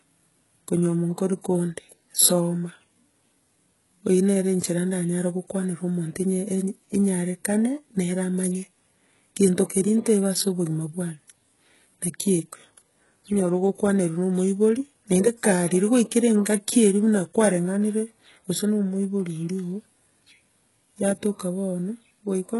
nkonyomwa nkori konde, soma. Eyio nere enchera ndanyare gokwanera omonto enye- enya- enyarekane, nere amanye. Gento keria ntaeba ase obogima bwane, nakio ekio, nyora ogokwanerwa na omoibori, naende kaa riria kwaikire engaki eeri buna kwareng'anire gose na omoibori oria o, yatoka bono, goika